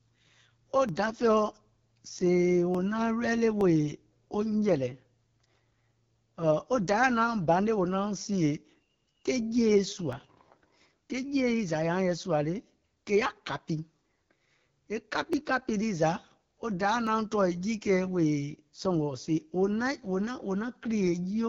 wo dafɛ̀ɛ̀ɔ sèè wò naŋ ready wèè wo nyɛ̀lɛ̀, wo Dayà nauŋ banè wo nauŋ sìè ke jèì sùȧ, ke jèì yii zȧ yȧauŋ yɛi sùȧ le, kè yaȧ kȧpì. E kapikȧpì lii zȧ, wo Dayà nauŋ tɔ̀ɔ̀ e jiikɛ̀ɛ wèè, sɔ̀ngɔ̀ sèè wò naŋ kìlìè jiuŋ